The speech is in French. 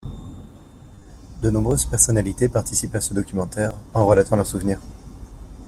De nombreuses personnalités participent à ce documentaire en relatant leurs souvenirs.